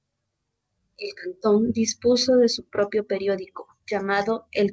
El Cantón dispuso de su propio periódico, llamado "El